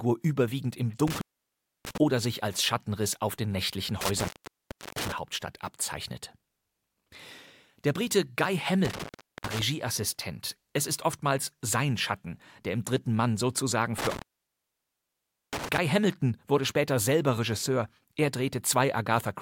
überwiegend im Dunkeln oder sich als Schattenriss auf den nächtlichen Hauptstadt abzeichnet. Der Brite Guy Hamilton Regieassistent es ist oftmals sein Schatten, der im dritten Mann sozusagen Guy Hamilton wurde später selber Regisseur. Er drehte zwei Agatha